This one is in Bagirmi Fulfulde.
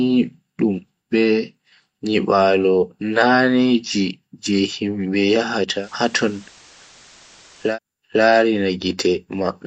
kilnidum be nyibaalu nane ji je himbe yahata haton larina gite mabbe